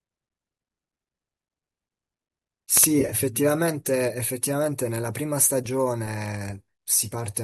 Sì, effettivamente, effettivamente nella prima stagione si parte